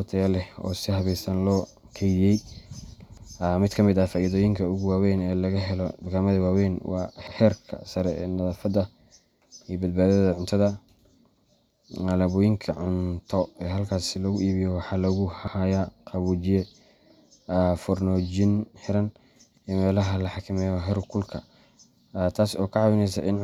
tayo leh oo si habeysan loo keydiyey. Mid ka mid ah faa’iidooyinka ugu waaweyn ee laga helo dukaamada waaweyn waa heerka sare ee nadaafadda iyo badbaadada cuntada. Alaabooyinka cunto ee halkaas lagu iibiyo waxaa lagu hayaa qaboojiye, foornooyin xiran, iyo meelaha la xakameeyo heerkulka, taasoo ka caawinaysa in